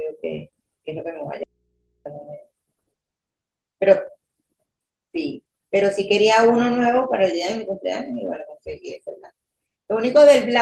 veo que, que es lo que me voy a no me... Pero sí, pero sí quería uno nuevo para el día de mi cumpleaños, y bueno, conseguí ese blanco. Lo único del